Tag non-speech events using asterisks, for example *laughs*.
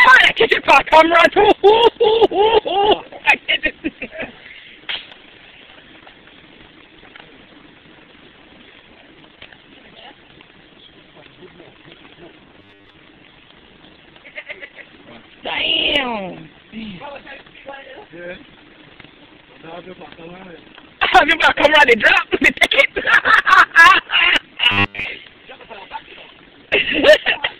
Ah, catch it I'm I it. Damn! Yeah. Have about to come around and drop the ticket? *laughs*